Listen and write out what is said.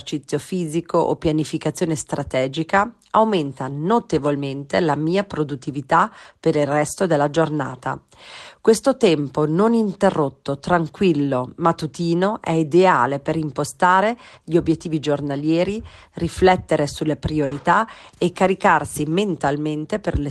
esercizio fisico o pianificazione strategica, aumenta notevolmente la mia produttività per il resto della giornata. Questo tempo non interrotto, tranquillo, matutino è ideale per impostare gli obiettivi giornalieri, riflettere sulle priorità e caricarsi mentalmente per le